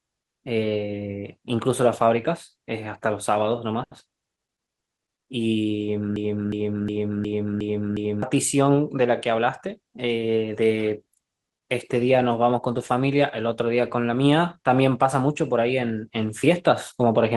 eh, incluso las fábricas, es hasta los sábados nomás. Y mm, partición de la que hablaste, eh, de este día nos vamos con tu familia, el otro día con la mía, también pasa mucho por ahí en, en fiestas, como por